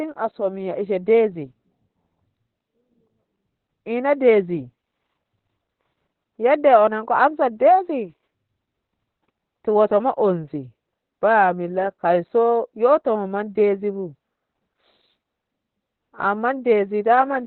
tin aso miya ishe dezi ina dezi yadda onanko amsa dezi to wo'oto mo onzi ba milla kanso yoto mu mon dezi bu amma dezi damman